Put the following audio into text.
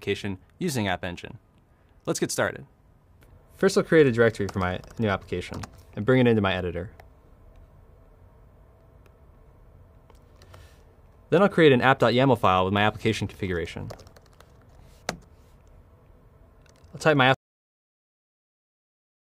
application using App Engine. Let's get started. First, I'll create a directory for my new application and bring it into my editor. Then I'll create an app.yaml file with my application configuration. I'll type my